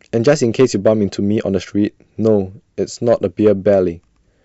also just in case you bump into me on the streets no it's not A beer belly